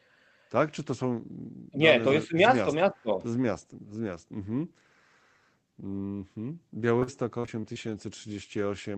Tak? Czy to są. Mm, Nie, to jest z, miasto, z miasto. Z miastem, z miastem. Mhm. Mhm. Białystok 8038